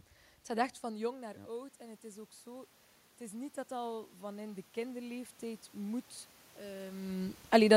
Het gaat echt van jong naar oud. En het is ook zo... Het is niet dat al van in de kinderleeftijd moet... Ehm, allee, dat